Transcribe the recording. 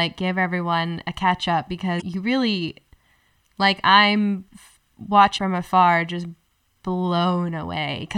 like give everyone a catch up because you really like I'm watching from afar, just blown away